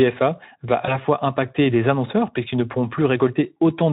IDFA va à fois impacter les annonceurs, puisqu'ils ne pourront plus récolter autant de